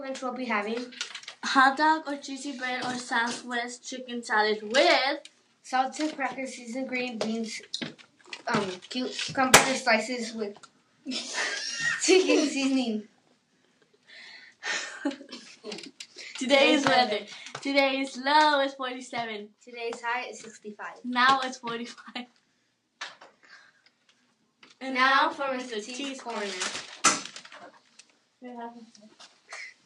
lunch we'll be having hot dog or juicy bread or Southwest chicken salad with salted crackers, seasoned green beans, um, cucumber slices with chicken seasoning. Today's weather. Today's low is 47. Today's high is 65. Now it's 45. And now, now for Mr. T's, T's Corner. corner.